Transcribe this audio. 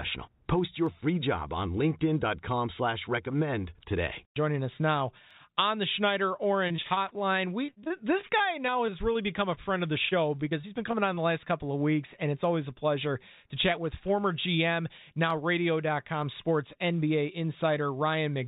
professional. Post your free job on LinkedIn.com slash recommend today. Joining us now on the Schneider Orange Hotline. We th- this guy now has really become a friend of the show because he's been coming on the last couple of weeks, and it's always a pleasure to chat with former GM, now radio.com sports NBA insider Ryan